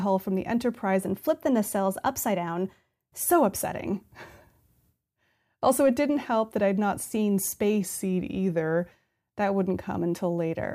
hull from the Enterprise and flipped the nacelles upside down. So upsetting. also, it didn't help that I'd not seen Space Seed either. That wouldn't come until later.